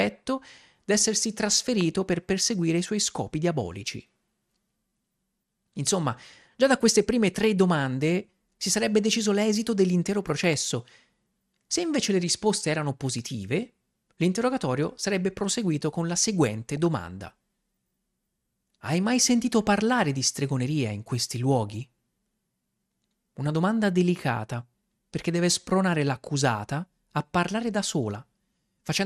sospetto d'essersi trasferito per perseguire i suoi scopi diabolici. Insomma, già da queste prime tre domande si sarebbe deciso l'esito dell'intero processo, se invece le risposte erano positive, l'interrogatorio sarebbe proseguito con la seguente domanda. Hai mai sentito parlare di stregoneria in questi luoghi? Una domanda delicata, perché deve spronare l'accusata a parlare da sola, facendogli